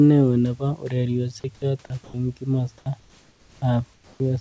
neo nebo urerioshek chotok eng kimosta ab U.S.A.